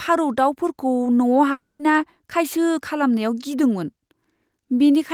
फारौ दाउफोरखौ न'आव हाबफैना खायसो खालामनायाव गिदोंमोन, बेनिखायनो